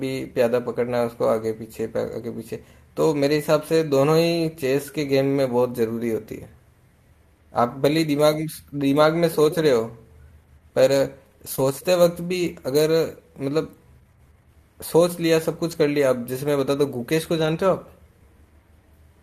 भी प्यादा पकड़ना है उसको आगे पीछे आगे पीछे तो मेरे हिसाब से दोनों ही चेस के गेम में बहुत ज़रूरी होती है आप भले ही दिमाग दिमाग में सोच रहे हो पर सोचते वक्त भी अगर मतलब सोच लिया सब कुछ कर लिया अब जैसे मैं बताता हूँ गुकेश को जानते हो आप